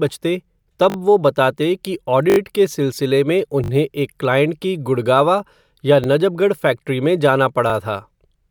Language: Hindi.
बजते, तब वो बताते, कि ऑडिट के सिलसिले में उन्हें, एक क्लाईंट की गुड़गावा, या नजबगढ़ फ़ैक्टरी में जाना पड़ा था